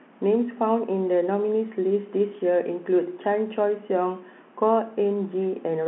names found in the nominees' list this year include Chan Choy Siong Khor Ean Ghee and